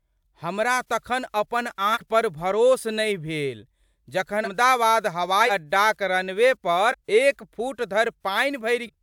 हमरा तखन अपन आँखि पर भरोस नहि भेल जखन अहमदाबाद हवाइ अड्डाक रनवे पर एक फुट धरि पानि भरि